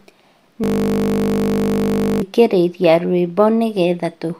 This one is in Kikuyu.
gũthĩkĩrĩria rwĩmbo nĩngethatũhurũke